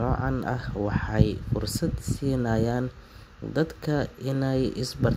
noocan ah waxay fursad siinayaan dadka inay isbartaan,